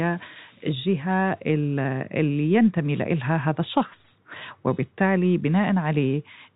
الجهة اللي ينتمي لإلها هذا الشخص وبالتالي بناء عليه